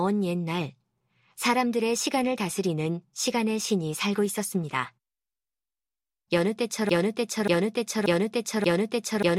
먼 옛날 사람들의 시간을 다스리는 시간의 신이 살고 있었습니다. 여느 때처럼